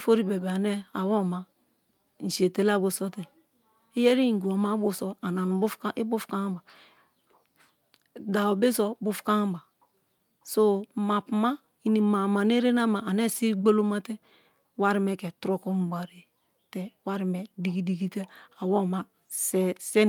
ofori bebe ane awoma i s̠i ete̠la bo̠ s̠o te̠ i̠ yeri ingibo ma bo so ani ibu fukamaba dabo be so̠ bufu kamaba so̠ ma puma ini ma amano erenama ane si̠bi̠ gboloma wari̠ me̠ ke̠ turoko mubariye te̠ wari me diki-diki te awoma se